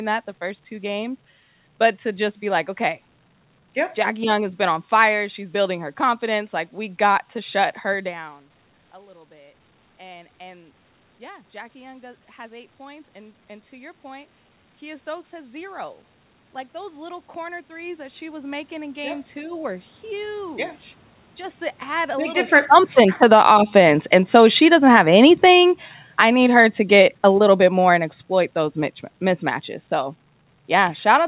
that the first two games. But to just be like, okay, Yep. Jackie Young has been on fire. She's building her confidence. Like we got to shut her down a little bit. And and yeah, Jackie Young does, has 8 points and and to your point, Kiah Stokes has 0. Like those little corner threes that she was making in game yep. 2 were huge. Just to add a Big little difference. something to the offense. And so she doesn't have anything. I need her to get a little bit more and exploit those mismatches. So, yeah, shout out